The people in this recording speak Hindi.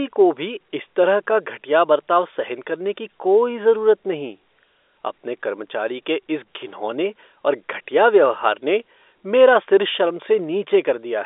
को भी इस तरह का घटिया बर्ताव सहन करने की कोई ज़रूरत नहीं। अपने कर्मचारी के इस घिनौने और घटिया व्यवहार ने मेरा सिर शर्म से नीचे कर दिया